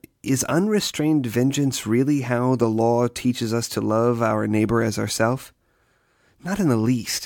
is unrestrained vengeance really how the law teaches us to love our neighbor as ourself? Not in the least.